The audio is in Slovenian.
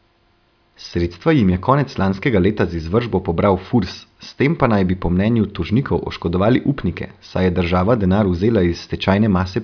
Sredstva jim je konec lanskega leta z izvršbo pobral Furs, s tem pa naj bi po mnenju tožnikov oškodovali upnike, saj je država denar vzela iz stečajne mase